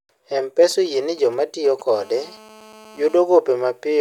mpesa oyieni jomatiyo kode yudo gope mapiyo